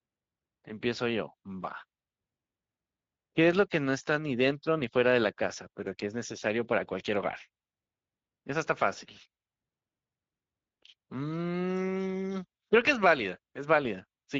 Empiezo yo. Va. ¿Qué es lo que no está ni dentro ni fuera de la casa, pero que es necesario para cualquier hogar? Esa está fácil. Mm, creo que es válida, es válida. Sin